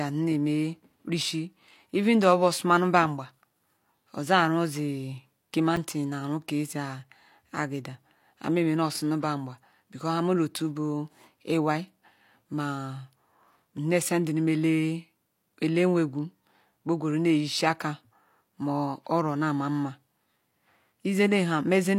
neme rishi even though obu oduma nu bah angba ozu aru zi kema-nti kema ru kezi-agida nosunu bah angba angba mah not tu bu iwai mah nne ser dini meh le elenwegwu boh gweru ne eyesi akah nu oou nama nma izere ham mezene